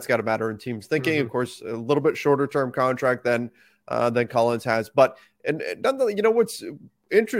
got to matter in teams thinking. Mm-hmm. Of course, a little bit shorter term contract than uh, than Collins has. But and, and you know what's interesting